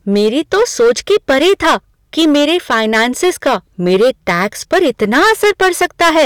मेरी तो सोच के परे था कि मेरे फाइनेंसिस का मेरे टैक्स पर इतना असर पड़ सकता